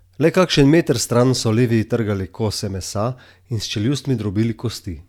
Le kakšen meter stran so levi trgali kose mesa in s čeljustmi drobili kosti.